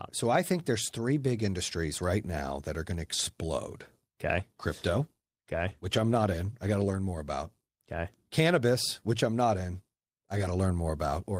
So, I think there's three big industries right now that are going to explode. Okay. Crypto. Okay. Which I'm not in. I got to learn more about. Okay. Cannabis, which I'm not in. I got to learn more about or